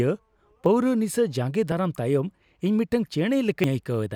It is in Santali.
ᱯᱟᱹᱣᱨᱟᱹ ᱱᱤᱥᱟ ᱡᱟᱸᱜᱮ ᱫᱟᱨᱟᱢ ᱛᱟᱭᱚᱢ ᱤᱧ ᱢᱤᱫᱴᱟᱝ ᱪᱮᱬᱮ ᱞᱮᱠᱟᱧ ᱟᱹᱭᱠᱟᱹᱣ ᱮᱫᱟ